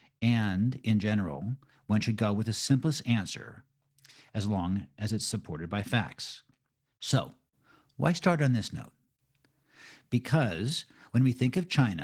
And, in general, one should go with the simplest answer as long as it's supported by facts. So, why start on this note? Because when we think of China,